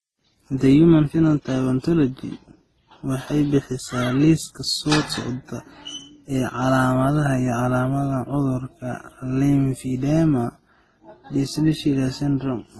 The Human Phenotype Ontology waxay bixisaa liiska soo socda ee calaamadaha iyo calaamadaha cudurka Lymphedema distichiasis syndrome.